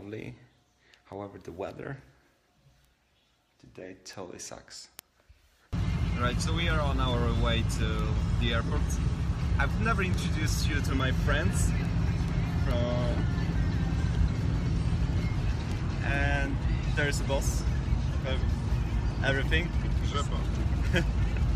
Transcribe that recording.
lovely, however the weather today totally sucks. Right, so we are on our way to the airport. I've never introduced you to my friends from... and there's a boss of everything.